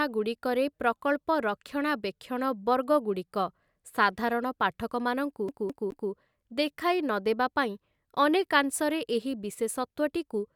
ପୃଷ୍ଠାଗୁଡ଼ିକରେ ପ୍ରକଳ୍ପ ରକ୍ଷଣାବେକ୍ଷଣ ବର୍ଗଗୁଡ଼ିକ ସାଧାରଣ ପାଠକମାନଙ୍କୁ ଦେଖାଇ ନଦେବା ପାଇଁ ଅନେକାଂଶରେ ଏହି ବିଶେଷତ୍ଵଟିକୁ